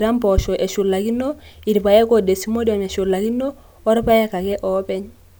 ompoosho eshulakino, irpaek o desmodium eshulakino, orpaek ake oopeny.